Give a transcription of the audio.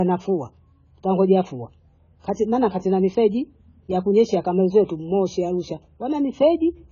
kayanafua, twangojea fua, kati maana kati na mifeji ya kunyesha kama hizoetu Moshi Arusha, wana mifeji